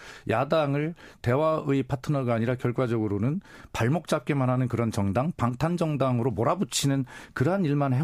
네. 야당을 대화의 파트너가 아니라 결과적으로는 발목 잡기만 하는 그런 정당, 방탄 정당으로 몰아붙이는 그러한 일만